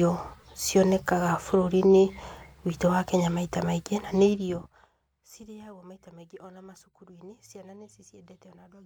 cionekaga bũrũri-inĩ witũ wa Kenya maita maingĩ, na nĩ irio cirĩagwo maita maingĩ ona macukuru-inĩ, ciana nĩ ciciendete ona andũ